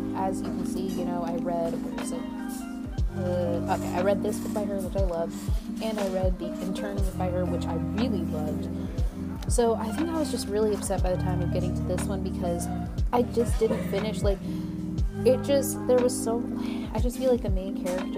as you can see, you know, I read, where is it? Uh, okay, I read this book by her, which I loved, and I read The Intern by her, which I really loved. So I think I was just really upset by the time of getting to this one because I just didn't finish. Like, it just there was so I just feel like the main character